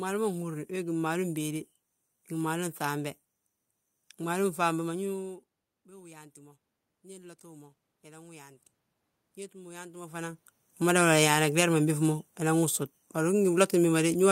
Gmaalu ma nhúrni we gí maalu béede, gi maamu ŧambe, gmaalu ŧambe ndu ndi wee wi yaanti mo, ndi nloti wi mo, inan wi yaanti. Ndi uwéeti mo wi yaanti mo fana, umadawi yaale gileer ma ɓéŧ mo, inan wi sud, walla wi gí ngi blotin bi ma de. Ndi woo tu